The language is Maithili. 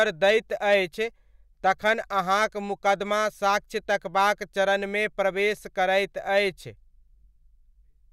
दैत अछि, तखन अहाँक मुकदमा साक्ष्य तकबाक चरणमे प्रवेश करैत अछि।